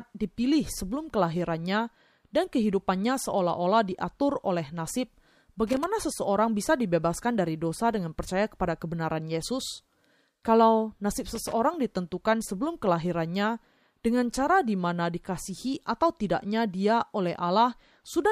dipilih sebelum kelahirannya dan kehidupannya seolah-olah diatur oleh nasib, bagaimana seseorang bisa dibebaskan dari dosa dengan percaya kepada kebenaran Yesus? Kalau nasib seseorang ditentukan sebelum kelahirannya dengan cara di mana dikasihi atau tidaknya dia oleh Allah sudah